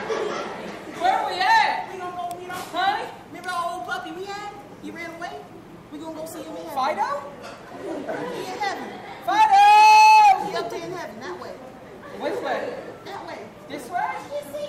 doing? Where are we at? We don't go We don't. Honey? Remember our old puppy we had? He ran away? We gonna go see him again. Fido?